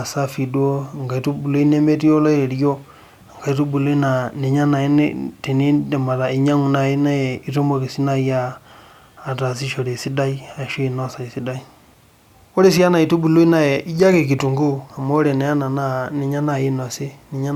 enkaitubului duo nemetii oloiterio, enkaitubului naa ninye iidim ainyiangu nitumoki sii naaji ataasisho esidai ashuu ainosa esidai.